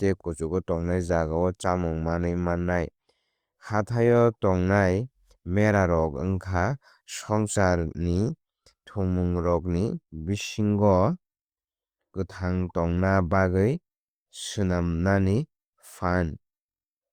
tei kuchugo tongnai jagao chámung manwi mannai. Hathaio tongnai merarok wngkha swngcharni thwngmungrokni bisingo kwthang tongna bagwi swnamnani phan.